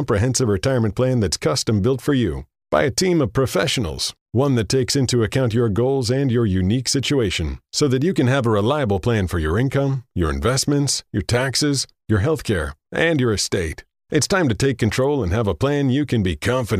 comprehensive retirement plan that's custom built for you by a team of professionals, one that takes into account your goals and your unique situation so that you can have a reliable plan for your income, your investments, your taxes, your healthcare, and your estate. It's time to take control and have a plan you can be confident